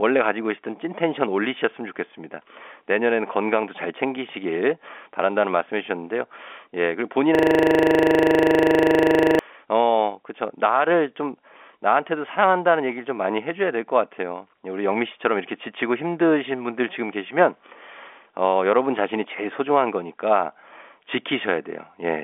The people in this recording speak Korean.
원래 가지고 있었던 찐 텐션 올리셨으면 좋겠습니다. 내년에는 건강도 잘 챙기시길 바란다는 말씀해 주셨는데요. 예, 그리고 본인한테 어, 그렇죠. 나를 좀 나한테도 사랑한다는 얘기를 좀 많이 해줘야 될 것 같아요. 우리 영미 씨처럼 이렇게 지치고 힘드신 분들 지금 계시면 어, 여러분 자신이 제일 소중한 거니까 지키셔야 돼요. 예,